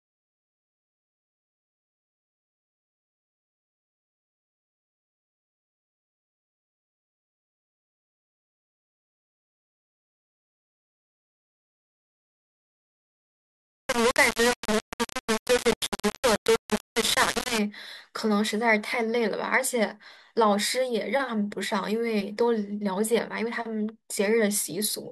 对，我感觉很多同学他们就是体育课都不去上，因为可能实在是太累了吧，而且老师也让他们不上，因为都了解嘛，因为他们节日的习俗。